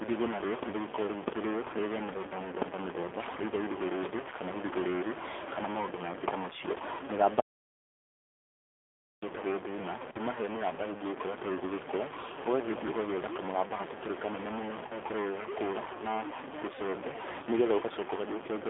Irigũ narĩo nĩ rĩgĩkoragwo rĩkĩrĩo rĩrĩ rĩa mĩthemba, mĩthemba mĩthemba. Either irigũ rĩthĩ kana irigũ rĩru kana maũndũ mangĩ ta macio, mĩramba gĩgĩtagwo thuna. Kuma he mĩramba ĩngĩ ĩkoretwo ĩgĩgĩkũra. ũgagĩthiĩ ũgagĩetha kamũramba gatakĩrĩ kanene mũno ũgagĩkorwo ũgĩgakũra na icembe nĩ getha ũgacoka ũgathiĩ ũkenja